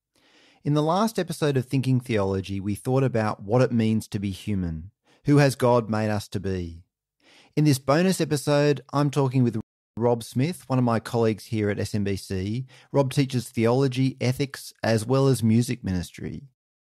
In the last episode of Thinking Theology, we thought about what it means to be human. Who has God made us to be? In this bonus episode, I'm talking with Rob Smith, one of my colleagues here at SMBC. Rob teaches theology, ethics, as well as music ministry.